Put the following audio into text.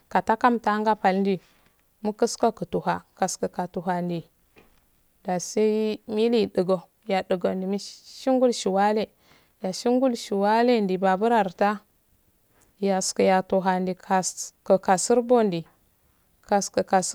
katakapanga pal muk tuso nuktuha kuka tahaude dasi mulu dugo mishangu shawale yashingu shuwale nde ba burarta yestu hana yande aska surbinde kaskukasubo